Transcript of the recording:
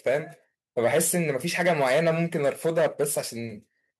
فاهم فبحس ان مفيش حاجه معينه ممكن ارفضها بس عشان